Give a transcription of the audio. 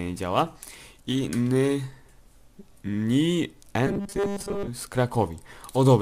nie działa. I ny... Ni... Enty coś z Krakowi. O dobra,